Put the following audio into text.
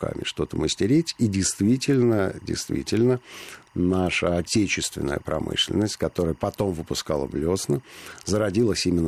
что-то мастерить. И действительно, действительно, наша отечественная промышленность, которая потом выпускала блесна, зародилась именно